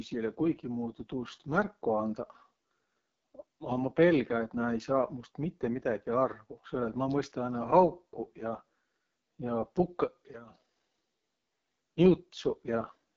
märko andaq. A ma pelgä, et nä ei saaq must mitte midägi arvo, selle et ma mõista õnnõ haukuq ja pukõq ja niutsuq ja.